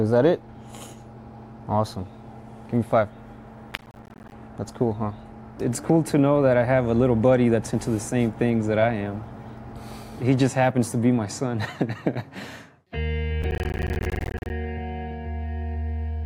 is that it? Awesome. Give me five. That's cool, huh? It's cool to know that I have a little buddy that's into the same things that I am. He just happens to be my son.